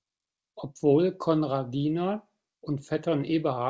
Obwohl Konradiner und Vettern Eberhards,